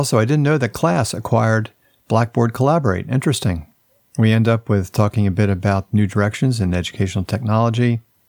Also, I didn't know that Class acquired Blackboard Collaborate. Interesting. We end up with talking a bit about new directions in educational technology,